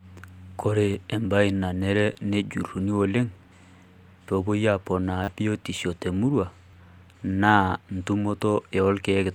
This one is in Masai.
Kore ebae nenaree najuruni oleng pee opoi aponaa biotisho te murrua naa tumutoo e lkiek